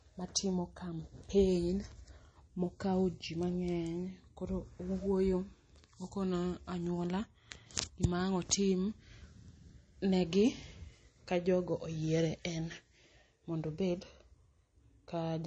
ma timo kampen ma okawo ji mangeny koro owuoyo, okono anyuola gima wang' no otim ne gi ka jogo oyiere en mondo obed ka